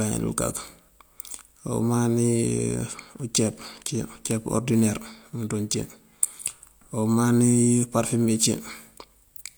bëlaña kak. Omani ceep, ceep orëdiner umënţun ací, omani parëfume cí.